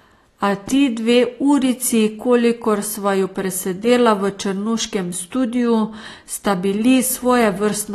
A ti dve urici, kolikor sva ju presedela v črnuškem studiu, sta bili svojevrstno